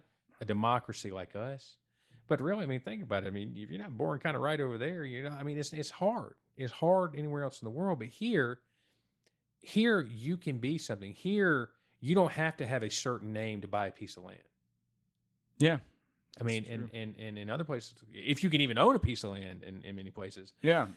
a democracy like us but really, I mean, think about it. I mean, if you're not born kind of right over there, you know, I mean, it's it's hard. It's hard anywhere else in the world, but here, here you can be something. Here, you don't have to have a certain name to buy a piece of land. Yeah. I mean, and, and, and in other places, if you can even own a piece of land in, in many places, yeah,